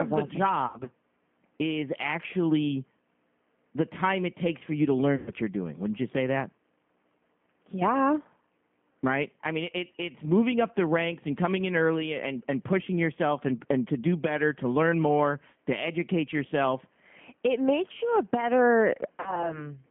of the awesome. job is actually the time it takes for you to learn what you're doing. Wouldn't you say that? Yeah. Right? I mean, it, it's moving up the ranks and coming in early and, and pushing yourself and, and to do better, to learn more, to educate yourself. It makes you a better um,